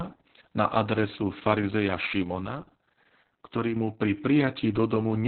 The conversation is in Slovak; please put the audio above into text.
na adresu farizeja Šimona, ktorý mu pri prijatí do domu